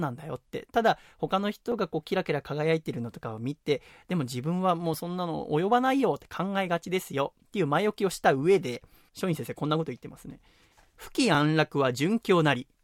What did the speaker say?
なんだよって。ただ他の人がこうキラキラ輝いてるのとかを見て、でも自分はもうそんなの及ばないよって考えがちですよっていう前置きをした上で、松陰先生こんなこと言ってますね。不器安楽は殉教なり。